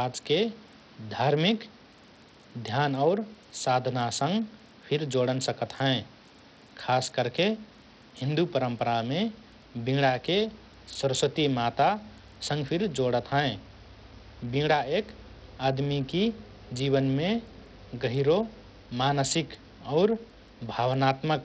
आवाजके धार्मिक, ध्यान और साधनासँग फिर जोडन सकत हएँ । खास करके हिन्दु परम्परामे वीणाके सरस्वती माता सँग फिर जोडत हएँ । वीणा एक आदमिकि जीवनमे गहिरो मानसिक और भावनात्मक